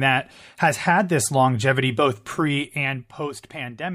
that has had this longevity both pre and post pandemic,